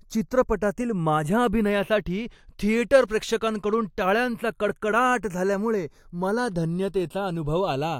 चित्रपटातील माझ्या अभिनयासाठी थिएटर प्रेक्षकांकडून टाळ्यांचा कडकडाट झाल्यामुळे मला धन्यतेचा अनुभव आला.